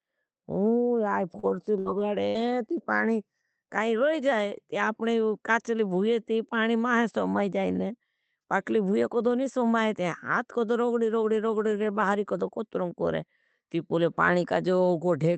पानी काई रोय जाए। आपने काचली भूये ते पानी माहे समय जाए। पाकली भूये कदों नहीं समय जाए। हाथ कदों रोगडी, रोगडी, रोगडी रोगडी बाहरी को तो कुत्तरों करें। टी पूले पानी का तो जो